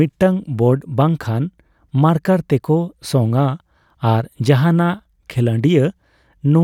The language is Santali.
ᱢᱤᱫᱴᱟᱝ ᱵᱳᱨᱰ ᱵᱟᱝ ᱠᱷᱟᱱ ᱢᱟᱨᱠᱟᱨ ᱛᱮᱠᱚ ᱥᱚᱝ ᱟ ᱟᱨ ᱡᱟᱦᱟᱱᱟᱜ ᱠᱷᱤᱞᱟᱹᱰᱤᱭᱟᱹ